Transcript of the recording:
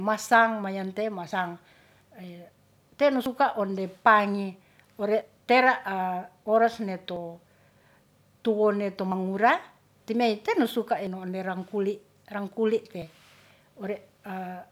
masang mayante masang, tenu suka onde pangi ore tera oras ne to tu wone tomangura timey teno suka en onde rangkuli, rangkuli te ore